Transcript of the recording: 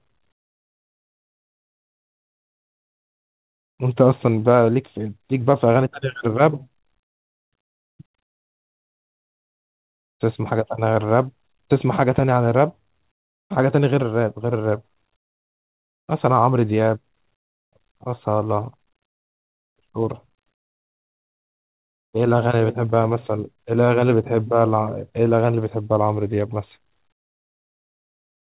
وانت اصلا بقى ليك في ليك بقى في اغاني تانية غير الراب تسمع حاجه تانية غير الراب تسمع حاجه تانية عن الراب حاجة تانية غير الراب غير الراب مثلا عمرو دياب مثلا شهور ايه الأغاني اللي بتحبها مثلا ايه الأغاني اللي بتحبها لع... ايه الأغاني اللي بتحبها لعمرو دياب مثلا